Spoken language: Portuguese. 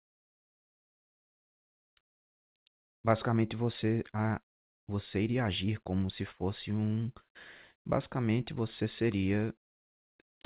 Basicamente você a- você iria agir como se fosse um, basicamente você seria